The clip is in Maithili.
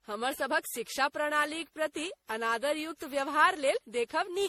हमरसभक शिक्षा प्रणालीक प्रति अनादरयुक्त व्यवहार लेल देखब नीक